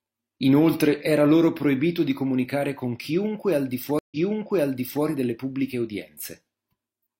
Inoltre era loro proibito di comunicare con chiunque al di fuori delle pubbliche udienze.